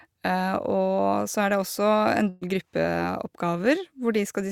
Og så er det også en del gruppeoppgaver hvor de skal